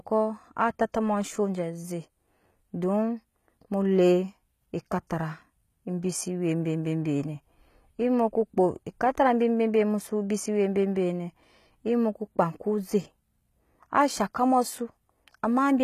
dɔkɔ ka tatta mu ashen aje aze don mu le ekatara bi se we bebe bebenɛ inmu ko kpo ekatara bibi we bebenɛ inmuchko kpaa oko ze ashakkamu asu ama bi